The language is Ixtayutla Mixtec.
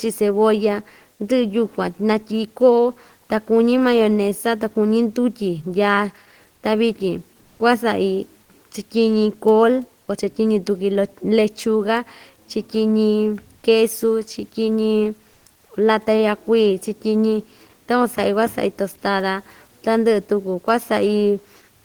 chiꞌin cebolla ndɨꞌɨ yukuan natyiꞌi koꞌo ta kuñi mayonesa ta kuñi ndutyi ndyaa ta vityin kuasaꞌi chityiñi kol o chatyiñi tuki loc lechuga chityiñi kesu chityiñi lata yakui chityiñi takuan saꞌi kuaꞌa saꞌi tostada tandɨꞌɨ tuku kuaꞌa saꞌi